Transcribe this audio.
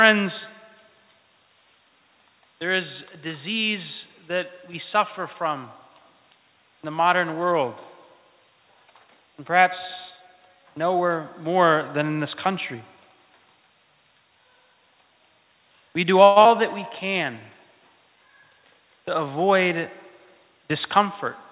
friends, there is a disease that we suffer from in the modern world, and perhaps nowhere more than in this country. We do all that we can to avoid discomfort,